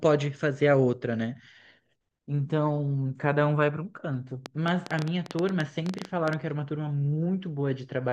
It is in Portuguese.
pode fazer a outra, né? Então, cada um vai para um canto. Mas a minha turma sempre falaram que era uma turma muito boa de